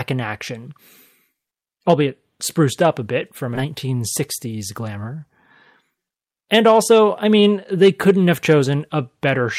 in action, albeit spruced up a bit from 1960s glamour. And also, I mean, they couldn't have chosen a better